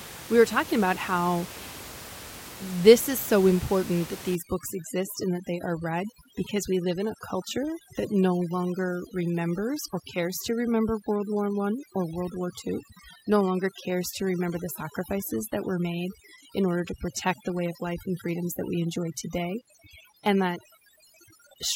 we were talking about how this is so important that these books exist and that they are read because we live in a culture that no longer remembers or cares to remember World War One or World War Two, no longer cares to remember the sacrifices that were made in order to protect the way of life and freedoms that we enjoy today, and that